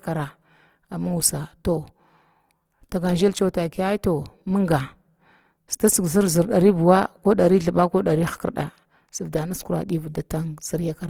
amin usa to taga zhila takiya to minga sida sig zər dari buwa ko dari thba ko dari hkrd sugvdan naskura divim ma zir yakara